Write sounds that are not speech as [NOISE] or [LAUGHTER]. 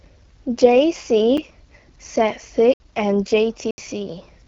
J C [UNINTELLIGIBLE] and J T C